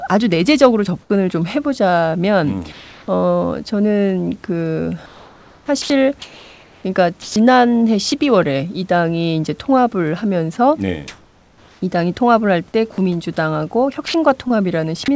아주 내재적으로 접근을 좀 해보자면 음. 어, 저는 그 사실 그러니까 지난해 12월에 이 당이 이제 통합을 하면서. 네. 이 당이 통합을 할 때 구민주당하고 혁신과 통합이라는